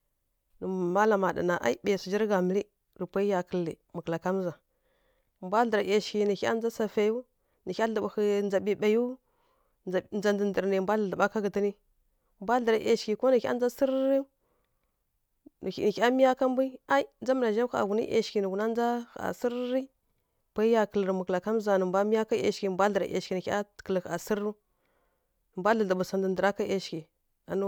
nǝ malama ɗana ɓai swu zha rǝ gha mǝlǝ rǝ pwai ya kǝlǝrǝ mu kǝla kamza. Mbwa dlǝra ˈyashighǝ nǝ hya ndza safayiw, nǝ hya dlǝɓǝ ndza ɓǝɓayiw, ndz ndza ndǝrǝ nai mbwa dlǝdlǝɓa ká ghǝtǝni. Mbwa dlǝra ˈyashighǝ ko nǝ hya ndza sǝrǝrǝw nǝ hya miya ká mbwi, ai ndza mǝnazha ƙha nǝ nuwa ghuni ˈyashighǝ nǝ hya ndza sǝrǝri. Pwai ya kǝli rǝ mukǝla kamza nǝ mbwa miya ka ˈyashighǝ mbwa dlǝra ˈyasghighǝ nǝ kǝli ƙha sǝrǝrǝw. Nǝ mbwa dlǝdlǝbǝ swa ndǝra ká ˈyashighǝ. Anuwi